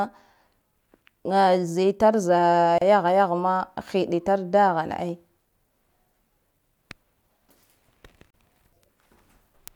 zi itar za yahayahe ma hiɗa yitar da hane ai.